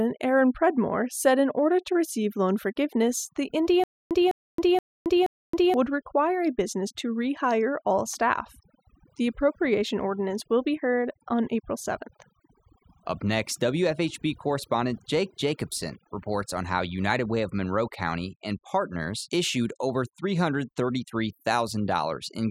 Erin Predmore said in order to receive loan forgiveness, the Indiana would require a business to rehire all staff. The appropriation ordinance will be heard on April 7th. Up next, WFHB correspondent Jake Jacobson reports on how United Way of Monroe County and partners issued over $333,000 in